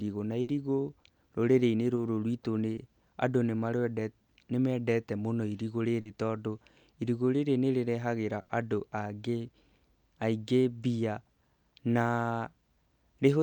irigũ na irigũ rũrĩrĩ-inĩ rũrũ rwitu nĩ andũ nĩ mendete mũno irigũ rĩrĩ tondũ irigũ rĩrĩ nĩ rĩrehagĩra andũ angĩ aingĩ mbia na